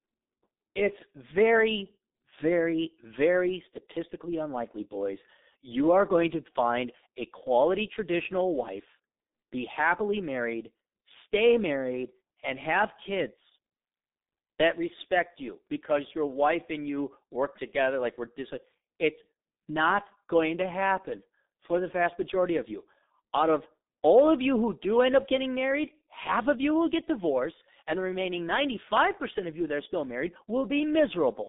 It's very very, very statistically unlikely, boys, you are going to find a quality traditional wife, be happily married, stay married, and have kids that respect you because your wife and you work together like we're dis it's not going to happen for the vast majority of you out of all of you who do end up getting married half of you will get divorced and the remaining 95% of you that are still married will be miserable